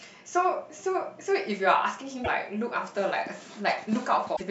so so so if you are asking him like look after like a s~ like look out for specific